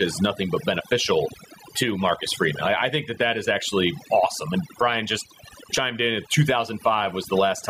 as nothing but beneficial to Marcus Freeman. I, I think that that is actually awesome. And Brian just chimed in. 2005 was the last